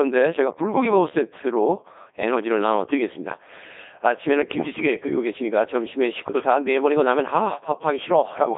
하셨는데 제가 불고기 버거 세트로 에너지를 나눠드리겠습니다. 아침에는 김치찌개 끓이고 계시니까 점심에 식구들 다 내보내고 나면 아 밥하기 싫어라고